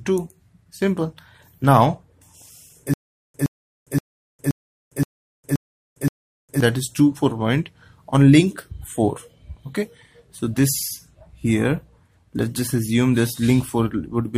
2 simple now uh, that is 2 4 point on link 4 okay so this here let's just assume this link 4 would be